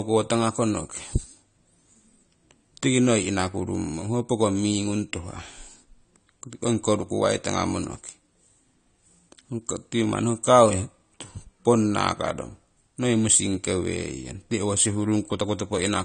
o'ko tanga konnokii tiki noi inakurummong. Ho pekong mii ngung tuuhah ongi korukuwai tanga monoki, hoko tiki manni ho cow manni ponna karong, noii musinke weiyoung tii owo sihurungku tokutopo